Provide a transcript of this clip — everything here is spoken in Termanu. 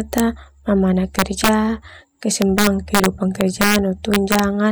mamana kerja keseimbangan kehidupan kerja no tunjangan